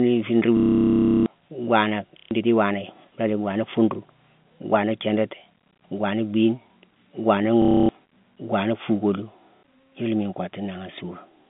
ifine nruu gwaanack, idithi iwaanéye: mu la di gwaane fuuru, gwaane thiindati, gwaane bhiine, gwaane nnhogh, gwaane fuukolu. Yuna miine nkottu nangha asuua.